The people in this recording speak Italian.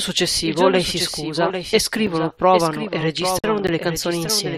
Il giorno successivo lei si scusa e scrivono, provano e registrano delle canzoni insieme.